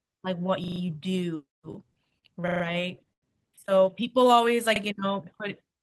like what you do, right? So people always like, you know, put